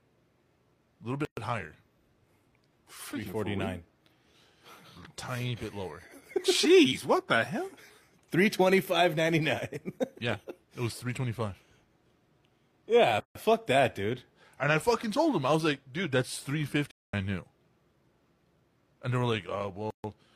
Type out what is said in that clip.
A little bit higher. Three forty nine. Tiny bit lower. Jeez, what the hell? Three twenty five ninety nine. yeah, it was three twenty five. Yeah, fuck that, dude. And I fucking told him I was like, dude, that's three fifty brand new. And they were like, oh well,